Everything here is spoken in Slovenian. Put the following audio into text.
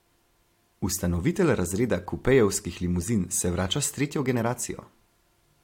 Ustanovitelj razreda kupejevskih limuzin se vrača s tretjo generacijo.